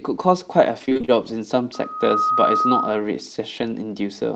could cost quite a few jobs in some sectors but it's not a recession inducer